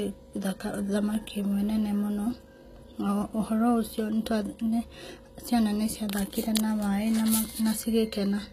thamaki ĩmwe nene mũno. Na ũhoro ũcio ciana nĩciathakire na maĩ na cigĩkena.